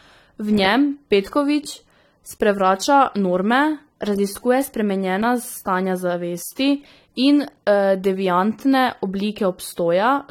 V njem Petković sprevrača norme, raziskuje spremenjena stanja zavesti in deviantne oblike obstoja,